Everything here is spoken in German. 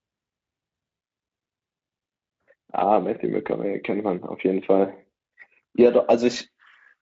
ah, Matthew McConaughey kennt man auf jeden Fall. Ja, doch, also ich